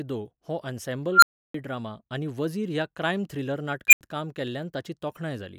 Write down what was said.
दो' हो ensemble drama आनी 'वझीर' ह्या क्रायम थ्रिलर नाटकांत काम केल्ल्यान ताची तोखणाय जाली.